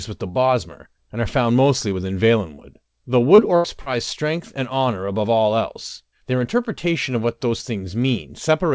with the Bosmer and are found mostly within Valenwood. The Wood Orcs prize strength and honor above all else. Their interpretation of what those things mean separates